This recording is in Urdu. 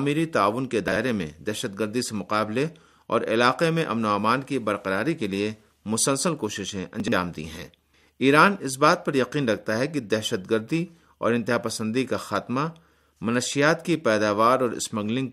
تعمیری تعاون کے دائرے میں دہشت گردی سے مقابلے اور علاقے میں امن و امان کی برقراری کے لیے مسلسل کوششیں انجام دی ہیں ایران اس بات پر یقین رکھتا ہے کہ دہشت گردی اور انتہا پسندی کا خاتمہ منشیات کی پیداوار اور اسمگلنگ